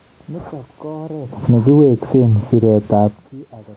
Nitok ko oret nekiweksei siret ab ki